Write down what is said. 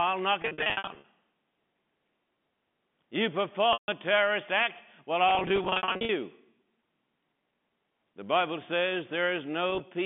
I'll knock it down. You perform a terrorist act, well, I'll do one on you. The Bible says, There is no